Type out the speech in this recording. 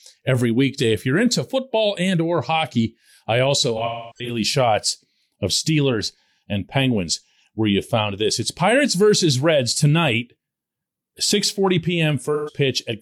every weekday. If you're into football and or hockey, I also offer daily shots of Steelers and Penguins where you found this. It's Pirates versus Reds tonight, 6:40 p.m. first pitch at